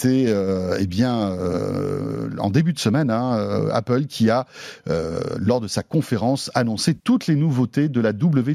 c'était eh bien, en début de semaine, hein, Apple qui a, lors de sa conférence, annoncé toutes les nouveautés de la